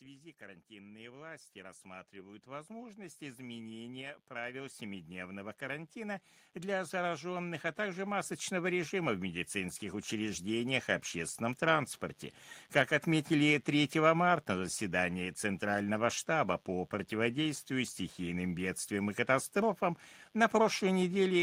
связи карантинные власти рассматривают возможность изменения правил семидневного карантина для зараженных, а также масочного режима в медицинских учреждениях и общественном транспорте. Как отметили 3 марта заседание Центрального штаба по противодействию стихийным бедствиям и катастрофам, катастрофам, на прошлой неделе